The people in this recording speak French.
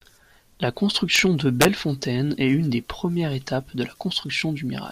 La construction de Bellefontaine est une des premières étapes de la construction du Mirail.